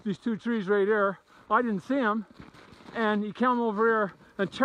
these two trees right here. I didn't see him, and he came over here and